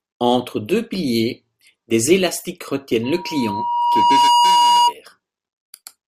Entre deux piliers, des élastiques retiennent le client qui est éjecté en l'air.